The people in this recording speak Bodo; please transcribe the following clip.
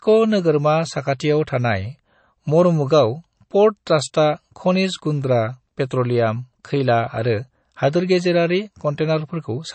नोगोरमा साखाथियाव थानाय मोरमुगाओ पोर्ट ट्रस्टआ खनिज गुन्द्रा, पेट्रोलियम, खैला आरो हादोरगेजेरारि कंटेनरफोरखौ